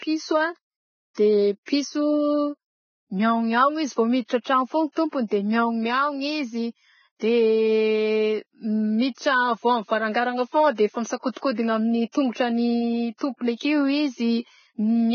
piso de piso miaoaogn izy de vao miditra an-tragno foagna i tompony de miaoao izy de miditra avy ao varangarana foagna de efa misakodikodigna amin'ny tongotran'ny tompony akeo izy